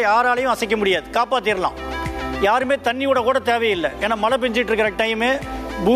யாராலையும் அசைக்க முடியாது காப்பாற்றிடலாம் யாருமே தண்ணியோட கூட தேவையில்லை ஏன்னா மழை பெஞ்சிட்டு இருக்கிற டைமு